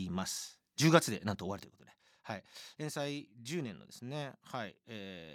ります10月でなんと終わるということで、はい、連載10年のですね、はい